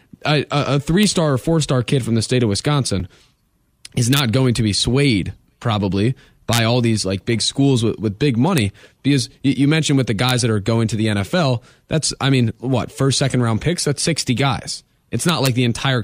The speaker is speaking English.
a, a three-star or four-star kid from the state of Wisconsin is not going to be swayed probably by all these like big schools with, with big money because you, you mentioned with the guys that are going to the NFL that's I mean what first second round picks that's 60 guys it's not like the entire